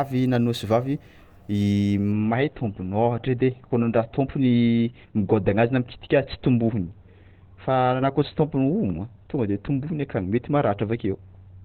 na ny osivavy i mahay tômpony ôhatra edy e kôa nandraha tômpony migôdy anazy na mikitika azy tsy tombohony fa anao kôa tsy tômpony, oa tonga de tombohony akagny mety maratra avy akeo.